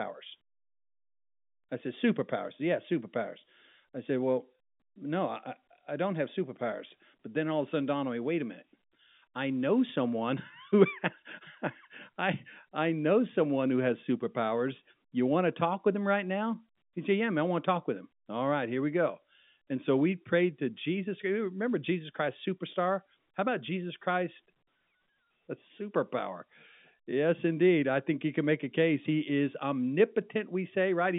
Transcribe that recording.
I said, superpowers. Said, yeah, superpowers. I said, well, no, I, I don't have superpowers. But then all of a sudden dawned me, wait a minute. I know someone who I I know someone who has superpowers. You want to talk with him right now? He said, Yeah, man, I want to talk with him. All right, here we go. And so we prayed to Jesus. Remember Jesus Christ superstar? How about Jesus Christ? That's superpower. Yes, indeed. I think you can make a case. He is omnipotent, we say, right?